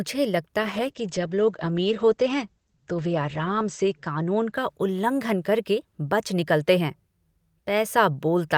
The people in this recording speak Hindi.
मुझे लगता है कि जब लोग अमीर होते हैं तो वे आराम से कानून का उल्लंघन करके बच निकलते हैं। पैसा बोलता